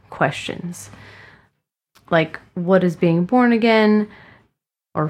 questions like what is being born again? Or,